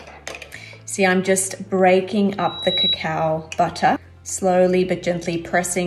See, I'm just breaking up the cacao butter, slowly but gently pressing